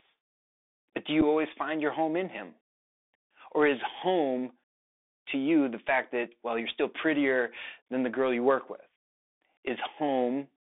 But do you always find your home in Him? or is home to you the fact that, well, you're still prettier than the girl you work with? Is home